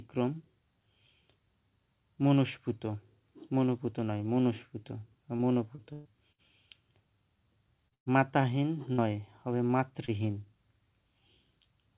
ব্যতিক্রম মনস্ফুত মনোপুত নয় মনস্ফুত মনোপুত মাতাহীন নয় হবে মাতৃহীন মানে